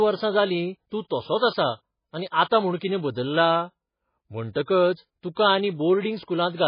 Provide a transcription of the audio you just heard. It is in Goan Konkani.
वर्सां जालीं तूं तसोच आसा आनी आतां म्हूण कितें बदल्ला? म्हणटकच तुका आनी बोर्डिंग स्कूलांत